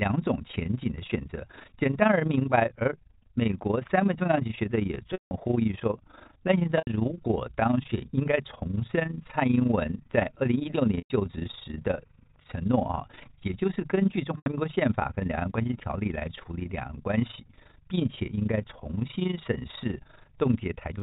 两种前景的选择，简单而明白。而美国三位重量级学者也撰文呼吁说，赖清德如果当选，应该重申蔡英文在二零一六年就职时的承诺啊，也就是根据《中华民国宪法》跟《两岸关系条例》来处理两岸关系。并且应该重新审视冻结台独